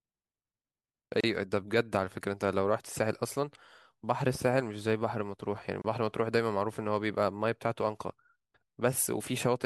ايوه ده بجد على فكرة انت لو رحت الساحل اصلا بحر الساحل مش زي بحر مطروح يعني بحر مطروح دايما معروف ان هو بيبقى المية بتاعته انقى بس وفي شواطئ